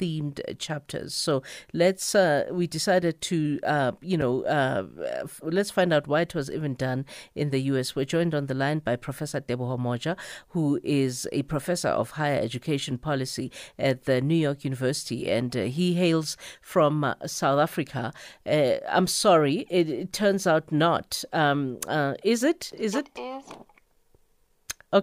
themed chapters. So let's, uh, we decided to, uh, you know, uh, f- let's find out why it was even done in the US. We're joined on the line by Professor Teboho Moja, who is a professor of higher education policy at the New York University, and uh, he hails from uh, South Africa. Uh, I'm sorry, it, it, turns out not. Um, is it?